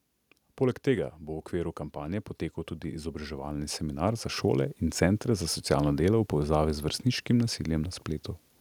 Poleg tega bo v okviru kampanje potekal tudi izobraževalni seminar za šole in centre za socialno delo v povezavi z vrstniškim nasiljem na spletu.